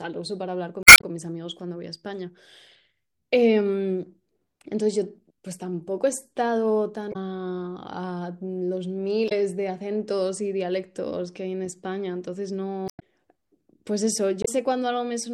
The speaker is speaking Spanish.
lo uso para hablar con con mis amigos cuando voy a España. Em, entonces yo pues tampoco he estado tan a los miles de acentos y dialectos que hay en España, entonces no, pues eso, yo sé cuando algo me suena